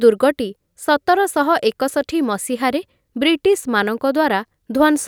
ଦୁର୍ଗଟି ସତରଶହ ଏକଷଠି ମସିହାରେ ବ୍ରିଟିଶ୍‌ମାନଙ୍କଦ୍ୱାରା ଧ୍ୱଂସ